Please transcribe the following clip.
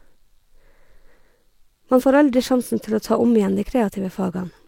Man får aldri sjansen til å ta om igjen de kreative faga.